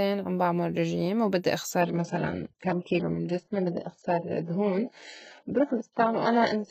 عم بعْمُل ريجيم وبدّي اخسر مسلاً كم كيلو من جسمي بدّي اخسر دهون، بروح بستعملو أنا إنسان